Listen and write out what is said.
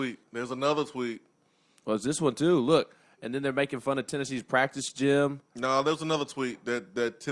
tweet. There's another tweet. Well, it's this one too. Look. And then they're making fun of Tennessee's practice gym. No, there's another tweet that, that